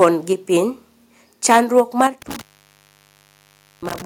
gi Piny: Chandruok mag